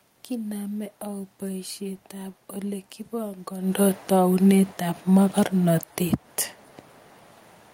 kiiname au boyiisyetab ole kibonkonto tauneetaab mokornatet